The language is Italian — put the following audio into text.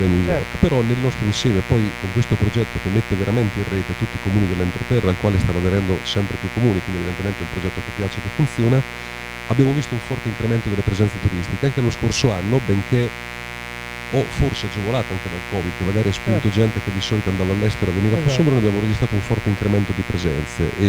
da New York. Certo. Però nel nostro insieme, poi con questo progetto che mette veramente in rete tutti i comuni dell'entroterra, al quale stanno aderendo sempre più comuni, quindi evidentemente è un progetto che piace e che funziona, abbiamo visto un forte incremento delle presenze turistiche. Anche lo scorso anno, benché o forse agevolato anche dal Covid, che magari ha spinto certo. gente che di solito andava all'estero a venire esatto. a Fossombrone, abbiamo registrato un forte incremento di presenze